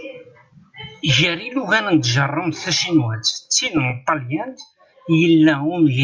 Gar ilugan n tjerrumt tacinwat d tin n tṭalyant yella umgirred